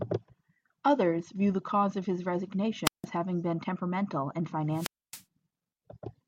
Others view the cause of his resignation as having been temperamental and financial.